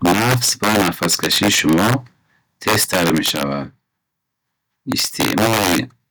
набз ва нафаскашии шумо тезтар мешавад. Истеъмоли